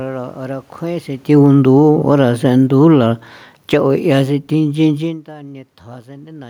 ra rakjueen sen thi gundu rasen ndula chao ian sen thi nchi nchi chindanetja sen ne na